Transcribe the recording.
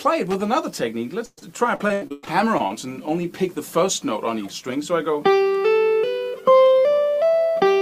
play it with another technique. Let's try and play it with hammer-ons and only pick the first note on each string. So I go...